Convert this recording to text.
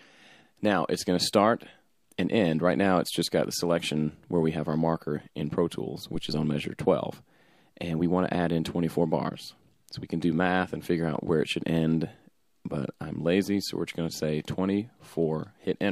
Now, it's going to start and end. Right now, it's just got the selection where we have our marker in Pro Tools, which is on measure 12. And we want to add in 24 bars. So we can do math and figure out where it should end, but I'm lazy, so we're just going to say 24, hit